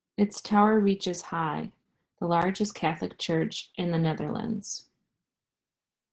Its tower reaches high; the largest Catholic church in the Netherlands.